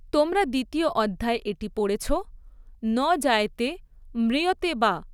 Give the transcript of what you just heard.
তোমরা দ্বিতীয় অধ্যায়ে এটি পড়েছ, 'ন জায়তে ম্রিয়তে বা'।